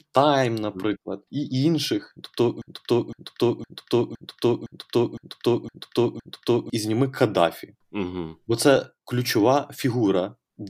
Time, наприклад, і інших. Тобто і зніми Каддафі. Угу. бо це ключова фігура.